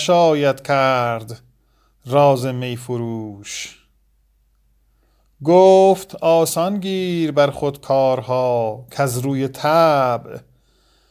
نشاید کرد راز می فروش گفت آسان گیر بر خود کارها که از روی طبع